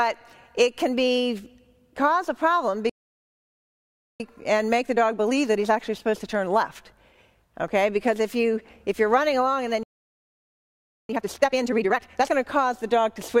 but it can be cause a problem be, and make the dog believe that he's actually supposed to turn left. Okay, because if you if you're running along and then you have to step in to redirect, that's going to cause the dog to switch